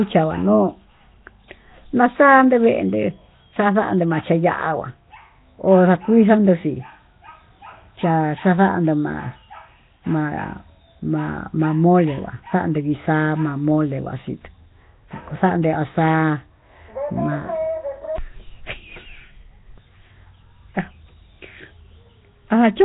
va'a no'ó naxande vende'e yaxhande vacha ya'á kua odakuixhia nduxi cha'a xhaxhande ma'á, ma-ma- ma'a mole ma'a xande kixa'a ma'a mole kuaxii, xande kuaxa'a jiiji